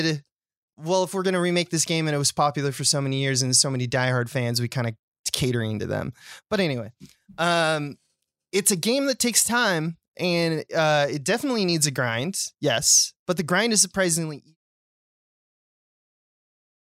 Well, if we're gonna remake this game and it was popular for so many years and so many diehard fans, we kind of catering to them. But anyway, um, it's a game that takes time and uh, it definitely needs a grind. Yes, but the grind is surprisingly easy and quick if you know what you're doing and you